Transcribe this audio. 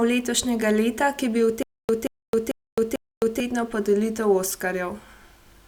letošnjega leta, ki bi naslednjo podelitev oskarjev.